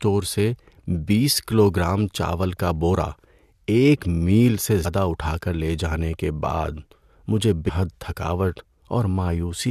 store سے بیس kilogram چاول کا بورا ایک میل سے زیادہ اٹھا کر لے جانے کے بعد مجھے حد تھکاوٹ اور مایوسی